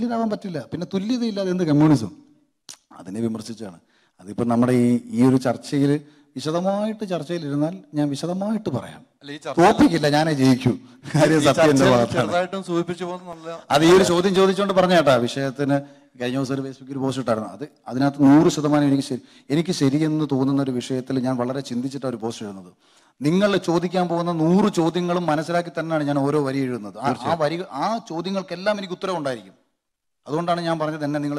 തുല്യരാവാൻ പറ്റില്ല പിന്നെ തുല്യതയില്ലാതെ എന്ത് കമ്മ്യൂണിസം അതിനെ വിമർശിച്ചാണ് അതിപ്പോൾ നമ്മുടെ ഈ ഈ ഒരു ചർച്ചയിൽ വിശദമായിട്ട് ചർച്ചയിലിരുന്നാൽ ഞാൻ വിശദമായിട്ട് പറയാം തോപ്പിക്കില്ല ഞാനേ ജയിക്കൂ കാര്യം സത്യം അത് ഈ ഒരു ചോദ്യം ചോദിച്ചുകൊണ്ട് പറഞ്ഞേട്ടാ വിഷയത്തിന് കഴിഞ്ഞ ദിവസം ഒരു ഫേസ്ബുക്കിൽ പോസ്റ്റ് ഇട്ടായിരുന്നു അത് അതിനകത്ത് നൂറ് ശതമാനം എനിക്ക് ശരി എനിക്ക് ശരിയെന്ന് തോന്നുന്ന ഒരു വിഷയത്തിൽ ഞാൻ വളരെ ചിന്തിച്ചിട്ട് ഒരു പോസ്റ്റ് എഴുതുന്നത് നിങ്ങൾ ചോദിക്കാൻ പോകുന്ന നൂറ് ചോദ്യങ്ങളും മനസ്സിലാക്കി തന്നെയാണ് ഞാൻ ഓരോ വരി എഴുതുന്നത് ആ വരി ആ ചോദ്യങ്ങൾക്കെല്ലാം എനിക്ക് ഉത്തരവുണ്ടായിരിക്കും അതുകൊണ്ടാണ് ഞാൻ പറഞ്ഞത് എന്നെ നിങ്ങൾ